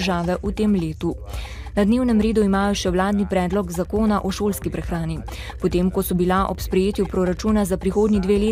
države v tem letu. Na dnevnem redu imajo še vladni predlog zakona o šolski prehrani. Potem, ko so bila ob sprejetju proračuna za prihodnji dve